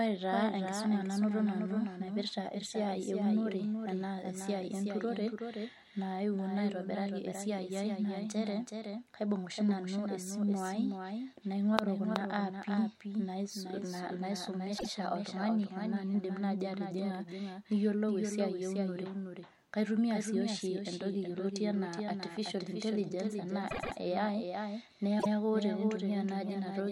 Ore taa enkisuma nainoto nanu naipirta esiai eunore tana esiai enturore naewuo naitobiraki esiaia ai na nchere kaibung oshi nanu esimu aai nainguraa kuna api naisumiasha oltungani na indim nai atijinga niyolou esiai eunore, kaitumia si oshi entoki yioloti ana artificial intelligence a AI neaku tenintumia nai inatoki